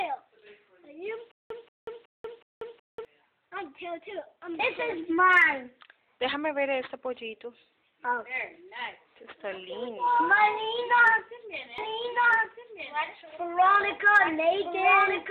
Are you the I'm the tail too. I'm this tail. is mine. Déjame ver ese pollito. Oh. Very nice. Está lindo. Marina. Veronica, Nathan,